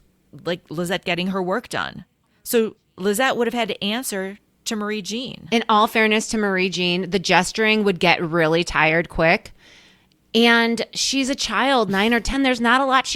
like Lizette getting her work done. So Lizette would have had to answer to Marie Jean. In all fairness to Marie Jean, the gesturing would get really tired quick. And she's a child, nine or 10. There's not a lot she